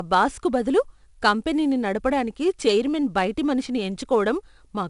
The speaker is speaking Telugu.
బాస్కు బదులు కంపెనీని నడపడానికి చైర్మన్ బయటి మనిషిని ఎంచుకోవడం